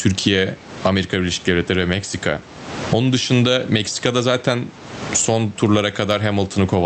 Türkiye, Amerika Birleşik Devletleri ve Meksika. Onun dışında Meksika'da zaten son turlara kadar Hamilton'ı